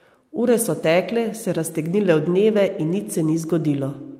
Ure so tekle, se raztegnile v dneve in nič se ni zgodilo.